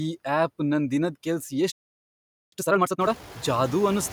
ಈ ಆಪ್ ನನ್ ದಿನದ್ ಕೆಲ್ಸ್ ಎಷ್ಟ್ ಸರಳ ಮಾಡ್ಸತ್ ನೋಡ, ಜಾದೂ ಅನಸ್ತದ!